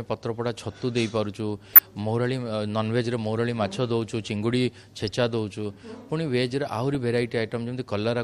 ପତ୍ରପୋଡ଼ା ଛତୁ ଦେଇପାରୁଛୁ ମହୁରାଳି ନନଭେଜ୍ରେ ମହୁରାଳି ମାଛ ଦେଉଛୁ ଚିଙ୍ଗୁଡ଼ି ଛେଚା ଦେଉଛୁ ପୁଣି ଭେଜ୍ରେ ଆହୁରି ଭେରାଇଟି ଆଇଟମ୍ ଯେମିତି କଲରାକୁ